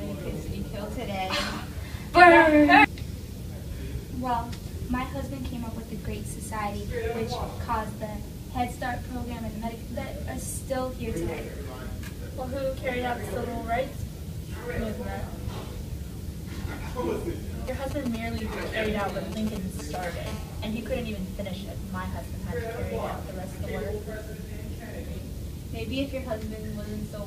many kids did you kill today? Well, my husband came up with the Great Society, which caused the Head Start program and the Medical still here today. Well, who carried out the civil rights movement? Your husband merely carried out what Lincoln started, and he couldn't even finish it. My husband had to carry out the rest of the work. Maybe if your husband wasn't so